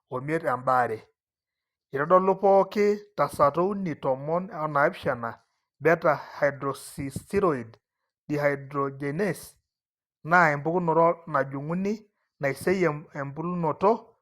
omiet embaare#eitodolu pooki tasato uni tomon onaapishana beta hydroxysteroid dehydrogenase naa empukunoto najung'uni naiseyie embulunoto